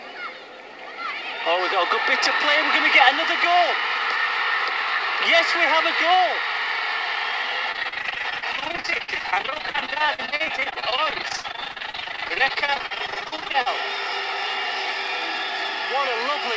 Oh, we've got a good bit to play. We're going to get another goal. Yes, we have a goal. Who is it? I know Bhandari made it. Oh, it's Rekha Poudel. What a lovely